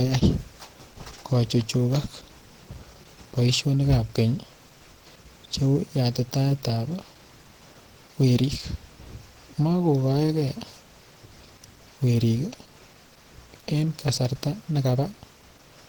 kigoyai kochugak boisionik ab keny cheu yatitaetab werik makokaige werik en kasarta ne kaba